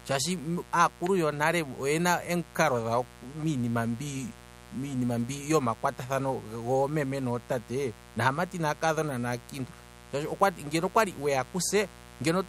shaashi aakulu yonale oyena em'kalo dhawo miinima mbii, yoma kwatathano gootate, aamati naakadhona naakiintu, ngeno okwali weya kuse, ngeno